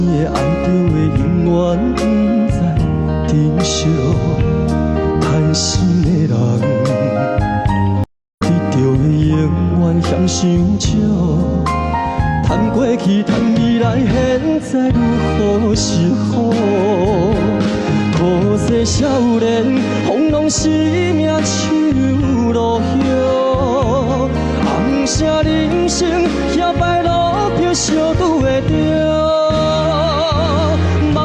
的爱着的永远不再珍惜。贪心的人，得到的永远嫌太少。谈过去，谈未来，现在如何是好？可惜少年，风浪是命中。啥人生遐歹路拼小拄会着？